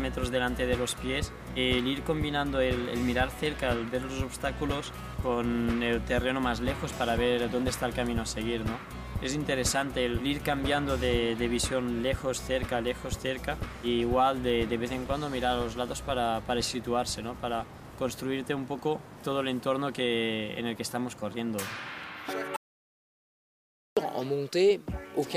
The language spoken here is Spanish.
metros delante de los pies. El ir combinando el, mirar cerca, el ver los obstáculos con el terreno más lejos para ver dónde está el camino a seguir, ¿no? Es interesante el ir cambiando de, visión lejos, cerca, lejos, cerca, igual de, vez en cuando mirar a los lados para, para situarse, para construirte un poco todo el entorno que, en el que estamos corriendo. en montée, aucun